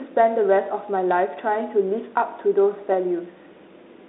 spend the rest of my life trying to live up to those values